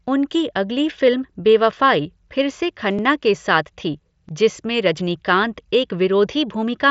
उनकी अगली फ़िल्म बेवफ़ाई फिर से खन्ना के साथ थी जिसमें रजनीकांत एक विरोधी भूमिका